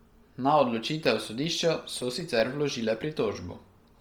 Na odločitev sodišča so sicer vložile pritožbo.